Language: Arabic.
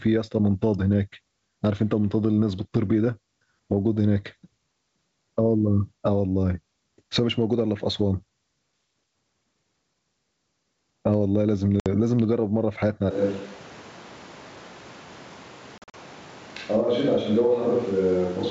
يا اسطى منطاد هناك عارف انت المنطاد اللي الناس بتطير بيه ده موجود هناك اه والله اه والله بس هو مش موجود الا في أسوان اه والله لازم ن... لازم نجرب مرة في حياتنا على الأقل اه شتا عشان جو حر في في أسوان